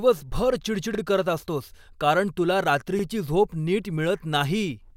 दिवसभर चिडचिड करत असतोस कारण तुला रात्रीची झोप नीट मिळत नाही.